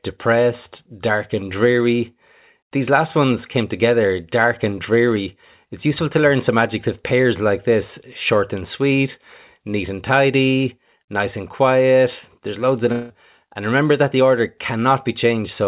depressed, dark and dreary. These last ones came together, dark and dreary. It's useful to learn some adjective pairs like this short and sweet, neat and tidy, nice and quiet. There's loads of And remember that the order cannot be changed,